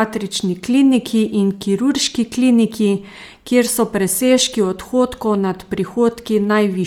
pediatrični kliniki in kirurški kliniki, kjer so presežki odhodkov nad prihodki najvišji.